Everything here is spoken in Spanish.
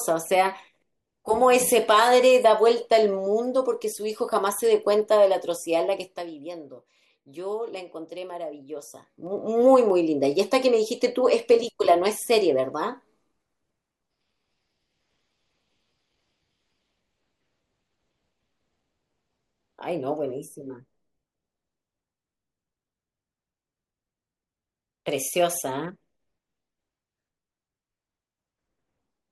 O sea, cómo ese padre da vuelta al mundo porque su hijo jamás se dé cuenta de la atrocidad en la que está viviendo. Yo la encontré maravillosa, mu- muy, muy linda. Y esta que me dijiste tú es película, no es serie, ¿verdad? Ay, no, buenísima. Preciosa. ¿eh?